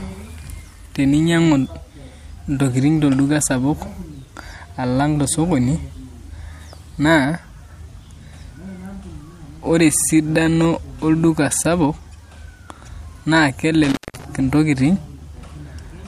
teninyangu intokiting tolduka sapuk alang' tosokoni naa ore esidano olduka sapuk naa kelelek intokiting